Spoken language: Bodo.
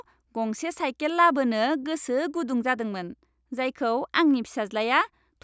गंसे साइकेल लाबोनो गोसो गुदुं जादोंमोन, जायखौ आंनि फिसाज्लाया